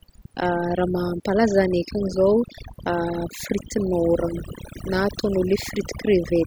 ra ma- mampalaza agnay ankagny zao, fritin'ôragna, na ataon'olo hoe frity krevety